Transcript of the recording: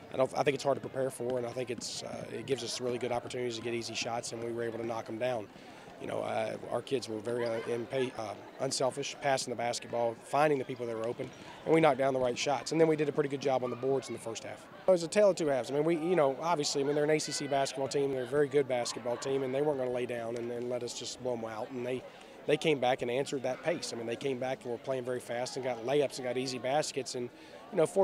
I, I, think it's hard to prepare for, and I think it's uh, it gives us really good opportunities to get easy shots, and we were able to knock them down. You know, uh, our kids were very uh, uh, unselfish, passing the basketball, finding the people that were open, and we knocked down the right shots. And then we did a pretty good job on the boards in the first half. It was a tale of two halves. I mean, we, you know, obviously, I mean, they're an ACC basketball team, and they're a very good basketball team, and they weren't going to lay down and, and let us just blow them out, and they they came back and answered that pace. I mean, they came back and were playing very fast and got layups and got easy baskets. And, you know,